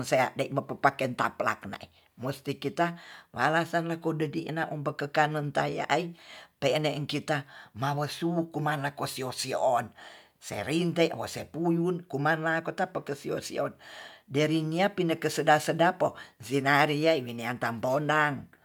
tonsea de be papa paken taplak na'e musti kita ngalasan nekode di'na pekekanen taya ai pe'nen kita mamosuku manako sio-sio on serinte wose puyun komanla kotapeke sio-sion deri ngia pineke sedap-sedapo jenaria weneang tamponang